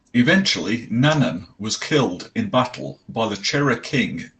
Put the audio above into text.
Eventually, "Nannan" was killed in battle by the Chera king,